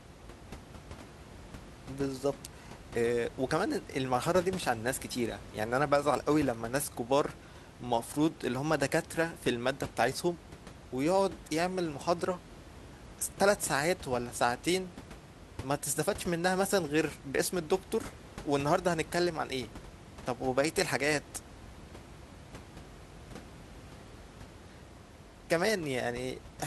بالظبط آه، وكمان المرحلة دي مش عند ناس كتيرة يعني انا بزعل قوي لما ناس كبار المفروض اللي هم دكاترة في المادة بتاعتهم ويقعد يعمل محاضرة ثلاث ساعات ولا ساعتين ما تستفادش منها مثلا غير باسم الدكتور والنهارده هنتكلم عن ايه طب وبقية الحاجات كمان يعني